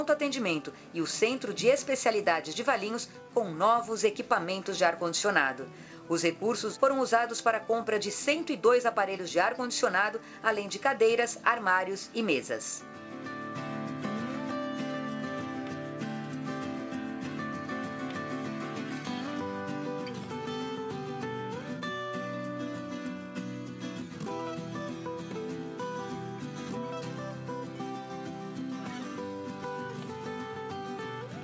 atendimento e o Centro de Especialidades de Valinhos com novos equipamentos de ar-condicionado. Os recursos foram usados para a compra de 102 aparelhos de ar-condicionado, além de cadeiras, armários e mesas.